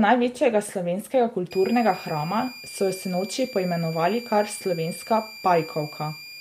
največjega slovenskega kulturnega hrama so jo sinoči poimenovali kar slovenska pajkovka.